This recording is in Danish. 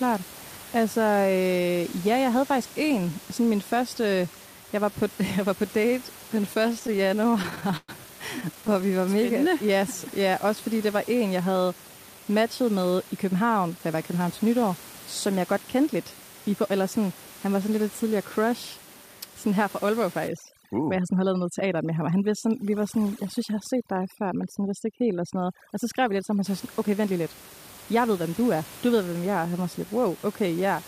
Klart. Altså, øh, ja, jeg havde faktisk en. Sådan min første... Jeg var på, jeg var på date den 1. januar, hvor vi var Spindende. mega... Yes, ja, også fordi det var en, jeg havde matchet med i København, for jeg var i København til nytår, som jeg godt kendte lidt. I for, eller sådan, han var sådan lidt et tidligere crush, sådan her fra Aalborg faktisk, uh. hvor jeg sådan har lavet noget teater med ham, og han vidste sådan, vi var sådan, jeg synes, jeg har set dig før, men sådan vidste ikke helt og sådan noget. Og så skrev vi lidt sammen, og så sådan, okay, vent lige lidt. Jeg ved, hvem du er. Du ved, hvem jeg er. Han var sådan lidt, wow, okay, ja.